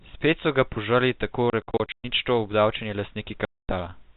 Spet so ga požrli tako rekoč ničto obdavčeni lastniki kapitala.